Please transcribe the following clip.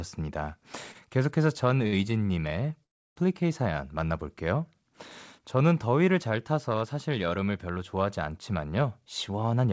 오셨습니다. 계속해서 전의진님의 플리케이 사연 만나볼게요. 저는 더위를 잘 타서 사실 여름을 별로 좋아하지 않지만요. 시원한